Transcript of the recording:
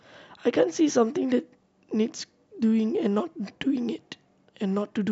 I can't see something that needs doing and not doing it and not to do